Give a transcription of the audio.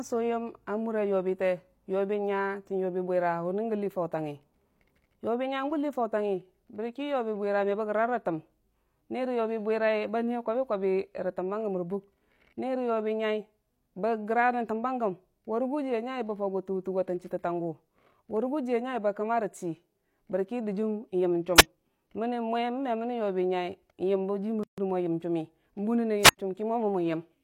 Mansoyan amura yobi tai yobi nya na yobi nyai bwira n'wunə gən lii fautomgngi? yobi gun lii fautangngi, bəraki yobi bwira me bə qra rə təm nirə yobi bwirai bə kwabi kulabi rə təmba gəm, ni rə yobi nyai bə gra- gra rə təm ba gəm bəraki jii nyai bə fau go tə wutei go tənchotəngo jinya wa dautuwʊ bənə nyəngngai wʊ gʊ bən, mo yobi bwirai təm yobi nyai wunə gə lii fautang ka gəng mənni mwe me mɨnɨ yobi nyai, yəm bə jii bərə mo yobi yiyai, n bənəm ne chum ki, ki mo mum mən yəm chum